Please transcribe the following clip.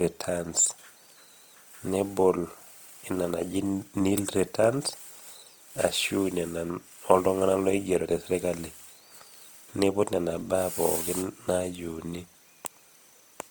returns. nebol ine neji nil returns ashu nena ooltunganak loigero te sirkali neiput inena baa pookin naa yieuni.